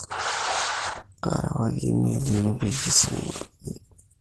kaarewaki email ino peyie isuma eningo tenias registration